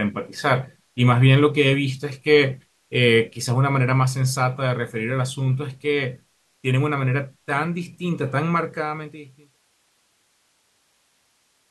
empatizar? Y más bien lo que he visto es que eh, quizás una manera más sensata de referir al asunto es que tienen una manera tan distinta, tan marcadamente distinta de socializar que